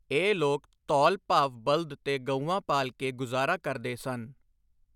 ਇਹ ਲੋਕ ਧੌਲ ਭਾਵ ਬਲਦ ਤੇ ਗਊਆਂ ਪਾਲ ਕੇ ਗੁਜ਼ਾਰਾ ਕਰਦੇ ਸਨ।